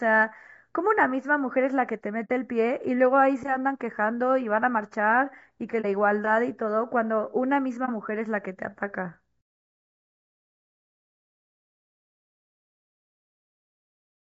sea, como una misma mujer es la que te mete el pie y luego ahí se andan quejando y van a marchar y que la igualdad y todo, cuando una misma mujer es la que te ataca.